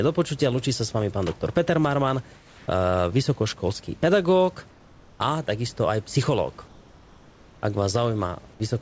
do počutia. Lučí sa s vami pán doktor Peter Marman, eh, vysokoškolský pedagóg a takisto aj psychológ. Ak vás zaujíma